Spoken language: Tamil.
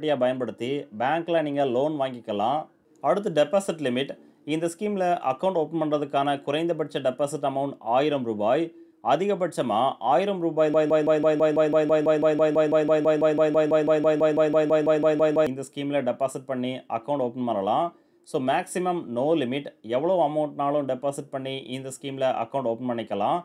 பயன்படுத்தி பேங்க்கில் நீங்கள் லோன் வாங்கிக்கலாம் அடுத்து டெபாசிட் லிமிட் இந்த ஸ்கீமில் அக்கௌண்ட் ஓப்பன் பண்ணுறதுக்கான குறைந்தபட்ச டெபாசிட் அமௌண்ட் ஆயிரம் ரூபாய் அதிகபட்சமாக ஆயிரம் ரூபாயிலிருந்து இந்த ஸ்கீமில் டெபாசிட் பண்ணி அக்கௌண்ட் ஓப்பன் பண்ணலாம் ஸோ மேக்ஸிமம் நோ லிமிட் எவ்வளோ அமௌண்ட்னாலும் டெபாசிட் பண்ணி இந்த ஸ்கீமில் அக்கௌண்ட் ஓப்பன் பண்ணிக்கலாம்